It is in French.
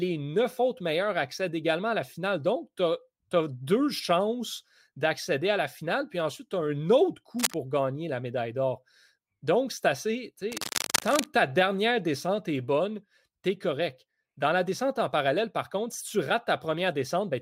les neuf autres meilleurs accèdent également à la finale. Donc, tu as, deux chances d'accéder à la finale, puis ensuite, tu as un autre coup pour gagner la médaille d'or. Donc, c'est assez, tant que ta dernière descente est bonne, tu es correct. Dans la descente en parallèle, par contre, si tu rates ta première descente, ben,